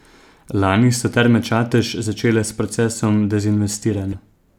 Lani so Terme Čatež začele s procesom dezinvestiranja.